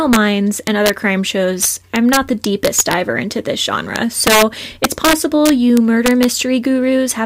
minds and other crime shows, I'm not the deepest diver into this genre. So it's possible you murder mystery gurus have